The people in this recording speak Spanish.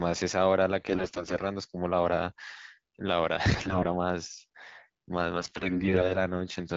además esa hora a la que lo están cerrando es como la hora, la hora, la hora más... más, más prendida de la noche, entonces